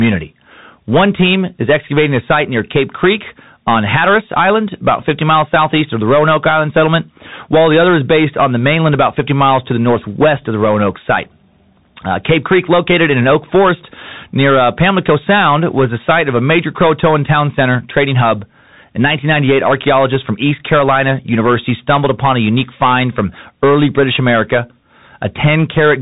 community. One team is excavating a site near Cape Creek on Hatteras Island, about 50 miles southeast of the Roanoke Island settlement, while the other is based on the mainland about 50 miles to the northwest of the Roanoke site. Uh, Cape Creek, located in an oak forest near uh, Pamlico Sound, was the site of a major Croatoan town center trading hub. In 1998, archaeologists from East Carolina University stumbled upon a unique find from early British America a 10 carat